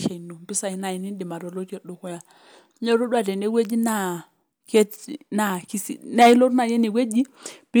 ino pisai naaji nilotie temaisha dukuya. Todua tene wueji naa ilotu naaji ene wueji